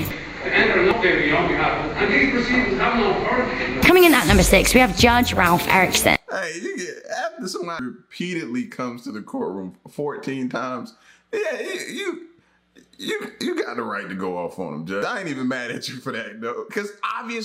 Coming in at number six, we have Judge Ralph Erickson. Hey, you get, after somebody repeatedly comes to the courtroom 14 times, yeah, you, you you got the right to go off on him, Judge. I ain't even mad at you for that though, because obviously